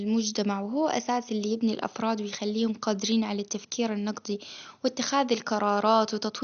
للمجتمع وهو أساس اللي يبني الأفراد ويخليهم قادرين على تفكير النقدي، وإتخاذ القرارات وتطوير